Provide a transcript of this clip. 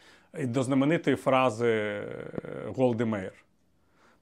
І До знаменитої фрази е, Голди Мейер